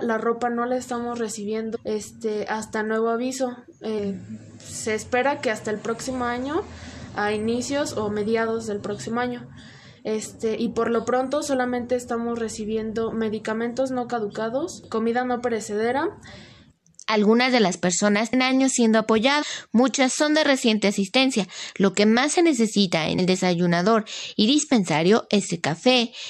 la ropa no la estamos recibiendo este, hasta nuevo aviso. Eh, se espera que hasta el próximo año, a inicios o mediados del próximo año. Este, y por lo pronto solamente estamos recibiendo medicamentos no caducados, comida no perecedera algunas de las personas tienen años siendo apoyados, muchas son de reciente asistencia. Lo que más se necesita en el desayunador y dispensario es café,